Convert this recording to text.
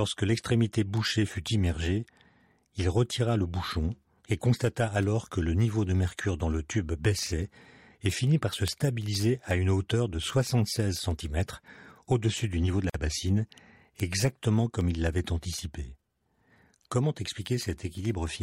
Lorsque l'extrémité bouchée fut immergée, il retira le bouchon et constata alors que le niveau de mercure dans le tube baissait et finit par se stabiliser à une hauteur de 76 cm au-dessus du niveau de la bassine, exactement comme il l'avait anticipé. Comment expliquer cet équilibre